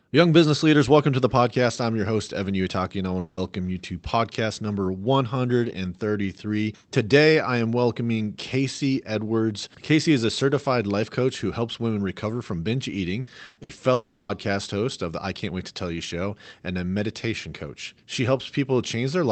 Young business leaders, welcome to the podcast. I'm your host, Evan Uitaki, and I want welcome you to podcast number 133. Today, I am welcoming Casey Edwards. Casey is a certified life coach who helps women recover from binge eating, a fellow podcast host of the I Can't Wait to Tell You show, and a meditation coach. She helps people change their